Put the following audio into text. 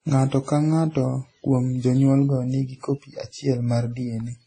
Ng'ato ka ng'ato kuom jonyuolgo nigi kopi achiel mar DNA.